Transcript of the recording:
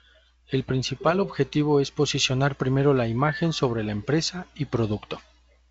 El principal objetivo es posicionar primero la imagen sobre la empresa y producto.